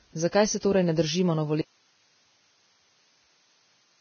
Zakaj se torej ne držimo novoletnih